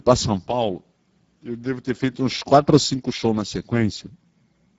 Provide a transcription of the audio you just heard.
pra São Paulo. Eu devo ter feito uns quatro ou cinco shows na sequência.